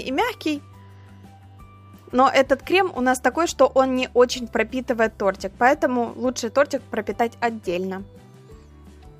и мягкий. Но этот крем у нас такой, что он не очень пропитывает тортик, поэтому лучше тортик пропитать отдельно.